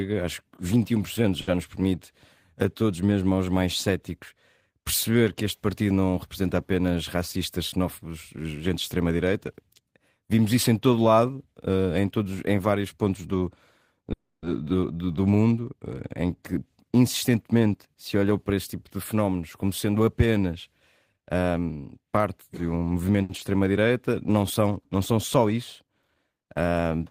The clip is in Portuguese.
Acho que 21% já nos permite a todos, mesmo aos mais céticos, perceber que este partido não representa apenas racistas, xenófobos, gente de extrema-direita. Vimos isso em todo lado, eh, em, todos, em vários pontos do, do, do, do mundo, eh, em que insistentemente se olhou para esse tipo de fenómenos como sendo apenas um, ehm, parte de um movimento de extrema-direita, não são, não são só isso, Uh,